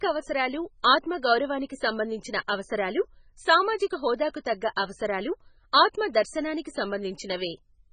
భౌతికావసరాలు, ఆత్మ గౌరవానికి సంబంధించిన అవసరాలు, సామాజిక హోదాకు తగ్గ అవసరాలు, ఆత్మదర్శనానికి సంబంధించినవే !